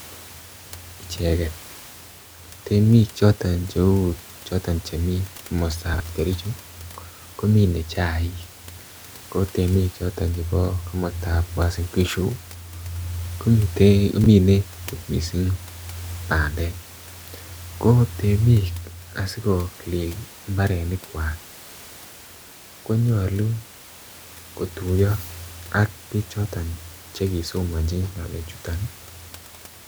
icheget temiik choton cheu choton chemi komostap kericho ko minei chaik ko temik choton chebo komostap uasingishu kominei missing pandek ko temiik asikolil imbarenik kwak konyolu kotuyo ak biik choton chekisomonchi ng'alek chuton